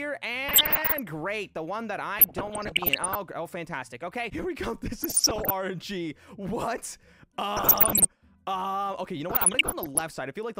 here and great. The one that I don't want to be in. Oh, oh, fantastic. Okay, here we go. This is so RNG. What? Um... Uh, okay, you know what? I'm gonna go on the left side. I feel like the